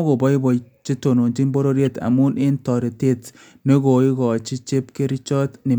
Komakoboyboy chetononchin bororyet amuun eng toreetet nokoikochi chepkerchot